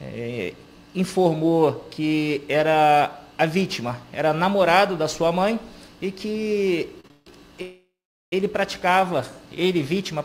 é, informou que era a vítima, era namorado da sua mãe e que ele praticava, ele vítima,